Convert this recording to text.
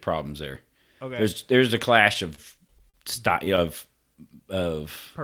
problems there. Okay. There's there's a clash of of of